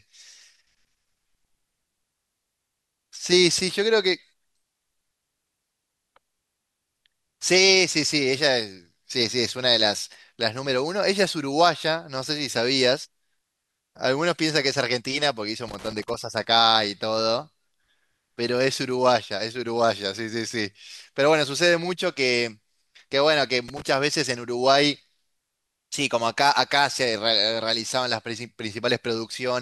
Sí, sí, yo creo que... Sí, sí, sí, ella es, sí, sí, es una de las, las número uno. Ella es uruguaya, no sé si sabías. Algunos piensan que es argentina porque hizo un montón de cosas acá y todo, pero es uruguaya, es uruguaya, sí, sí, sí. Pero bueno, sucede mucho que, que bueno, que muchas veces en Uruguay, sí, como acá, acá se re- realizaban las princi- principales producciones